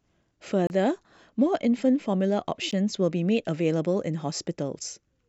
further more infant formula options will be made available in hospitals